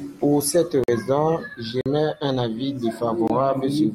Pour cette raison, j’émets un avis défavorable sur